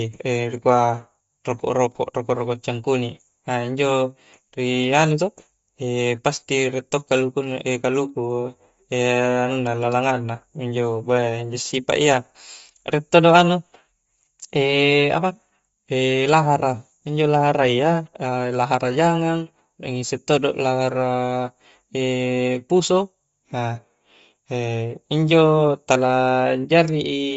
rikua rokok-rokok reokok-rokok cangkuni' injo ri anu to pasti rie to kalukunna kaluku anunna lalangang na minjo beuh, injo assipa iya riek todo anu apa lahara injo laharayya, lahara jangang, ngisse todo lahara lahara puso, injo tala anjari i